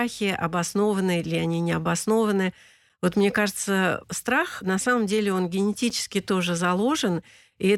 обоснованные или они, не обоснованные, вот мне кажется, страх, на самом деле, он генетически тоже заложен, и